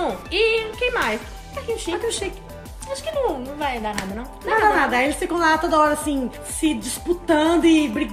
Sojun? E quem mais? Park Yun-shik. Park Acho que não, não vai dar nada, não. Nada, nada. nada. Aí eles ficam lá toda hora, assim, se disputando e